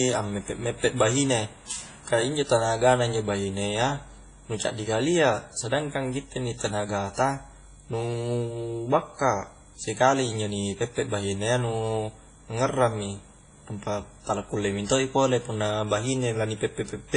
a meppe-meppe bahine ka injo tanaga na injo bahinea nu caddi kalia, sedangkang gitte inni tenaga ta nu bakka sikali ji injo ni peppe bahinea nu ngarrang mi, nampa tala kulle minto i pole punna bahine lani peppe-peppe